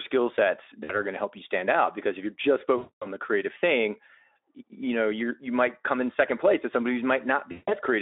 skill sets that are going to help you stand out because if you are just focused the creative thing, you know, you you might come in second place to somebody who might not as creative